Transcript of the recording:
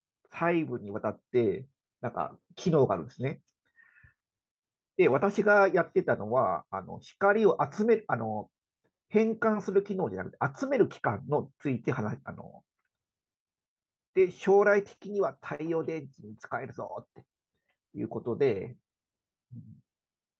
細部にわたって、なんか機能があるんですね。で、私がやってたのは、あの、光を集める、あの、変換する機能じゃなくて、集める機関のついて話、あの、で、将来的には太陽電池に使えるぞっていうことで、